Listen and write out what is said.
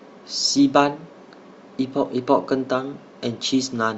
Bi Ban Epok Epok Kentang and Cheese Naan